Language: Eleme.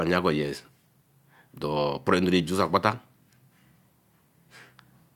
okayan ku yes opereye ray ju se okpate